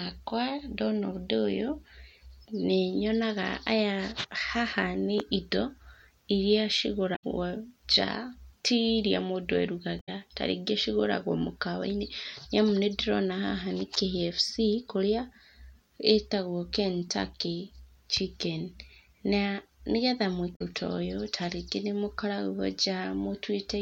makwa ndona ũndũ ũyũ, nĩ nyonaga aya ,haha nĩ indo iria cigũragwo nja, ti iria mũndũ erugagĩra, ta rĩngĩ igũragwo mũkawa-inĩ, nĩ amu ndĩrona haha ndĩrona nĩ KFC kũrĩa ĩtagwo Ken Turkey Chicken nĩya, nĩgetha mwĩke ta ũyũ, ta rĩngĩ nĩ mũkoragwo nja, mũtwĩte